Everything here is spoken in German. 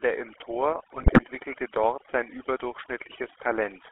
er im Tor und entwickelte dort sein überdurchschnittliches Talent.